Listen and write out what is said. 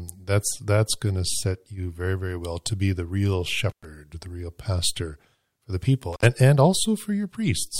that's that's going to set you very very well to be the real shepherd, the real pastor for the people, and and also for your priests.